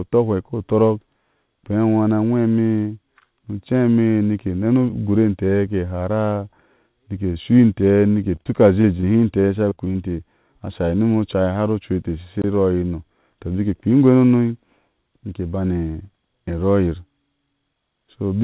utɔɔ hwɛi kɔ u tɔrɔk i kpea aŋwáá ni aŋwɛ ime ni u cɛi ime ni ke nɛne u ugur intɛɛ keeihara, nike e shui intɛɛ ni ke tuk azhie e jehe i intee a asha kui inte, ashai ni umo oca harocui mite ke shi she rɔɔi no tɔ ke bike kpeai iŋgwe nonɔi nike bana e erɔɔyir so u